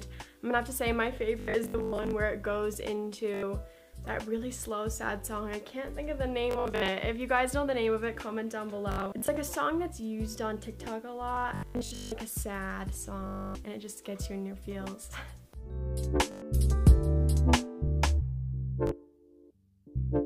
I'm gonna have to say my favorite is the one where it goes into that really slow sad song. I can't think of the name of it. If you guys know the name of it, comment down below. It's like a song that's used on TikTok a lot and it's just like a sad song and it just gets you in your feels.